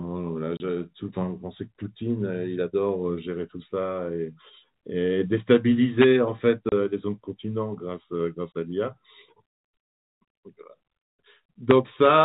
notamment, là, je- tout, enfin, on sait que Poutine, euh, il adore euh, gérer tout ça et, et déstabiliser en fait euh, les zones continents grâce, euh, grâce à l'IA. Donc ça,